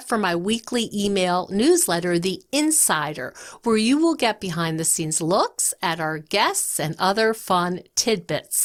for my weekly email newsletter, The Insider, where you will get behind the scenes looks at our guests and other fun tidbits.